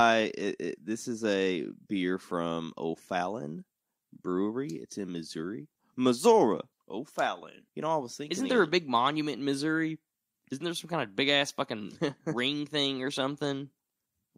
by it, it, this is a beer from O'Fallon Brewery. It's in Missouri, Missouri. O'Fallon. You know, I was thinking. Isn't there a big monument in Missouri? Isn't there some kind of big ass fucking ring thing or something?